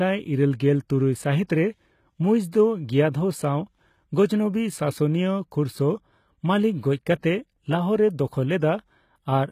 ᱥᱟᱭ ᱤᱨᱟᱹᱞᱜᱮᱞ ᱛᱩᱨᱩᱭ ᱥᱟᱹᱦᱤᱛ ᱨᱮ ᱢᱩᱭᱤᱡᱽ ᱫᱚ ᱜᱤᱭᱟᱹᱫᱷᱚ ᱥᱟᱣ ᱜᱚᱡᱱᱚᱵᱤ ᱥᱟᱥᱚᱱᱤᱭᱟᱹ ᱠᱷᱩᱥᱨᱚ ᱢᱟᱞᱤᱠ ᱜᱚᱡᱽ ᱠᱟᱛᱮ ᱞᱟᱦᱳᱨ ᱮ ᱫᱚᱠᱷᱚᱞ ᱞᱮᱫᱼᱟ ᱟᱨ